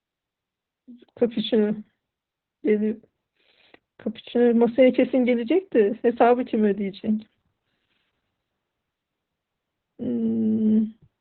Cappuccino geliyor. Cappuccino masaya kesin gelecekti. Hesabı kim ödeyecek? Hmm.